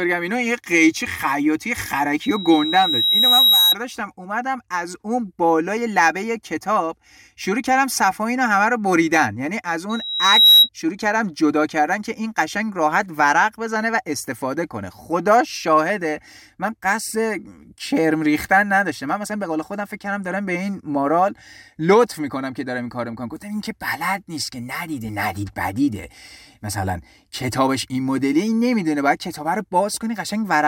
بزرگم اینو یه قیچی خیاطی خرکی و گندم داشت اینو من ورداشتم اومدم از اون بالای لبه کتاب شروع کردم صفحه اینا همه رو بریدن یعنی از اون عکس شروع کردم جدا کردن که این قشنگ راحت ورق بزنه و استفاده کنه خدا شاهده من قصد کرم ریختن نداشته من مثلا به قول خودم فکر کردم دارم به این مارال لطف میکنم که دارم این کارو میکنم گفتم این که بلد نیست که ندیده ندید بدیده مثلا کتابش این مدلی این نمیدونه باید کتاب رو باز کنی قشنگ ورق